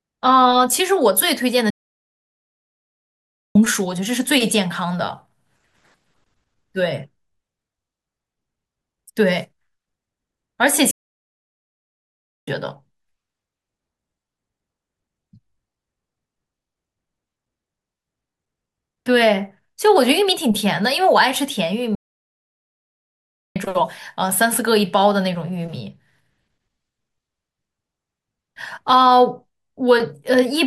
嗯、其实我最推荐的红薯，我觉得这是最健康的。对对，而且其觉得。对，就我觉得玉米挺甜的，因为我爱吃甜玉米，种呃三四个一包的那种玉米，啊，呃我呃，一